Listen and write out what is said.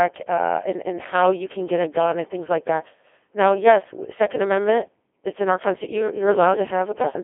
uh, and, and how you can get a gun and things like that. Now, yes, Second Amendment, it's in our constitution. You're, you're allowed mm-hmm. to have a gun,